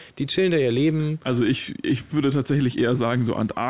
die chillen da ihr Leben. Also ich, ich würde tatsächlich eher sagen, so